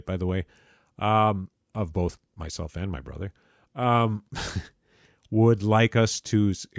by the way, um, of both myself and my brother, um, would like us to